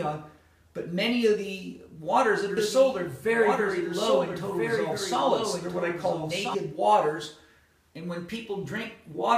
but many of the waters that are sold are very, very low in total dissolved solids, so they're what I call naked waters. And when people drink waters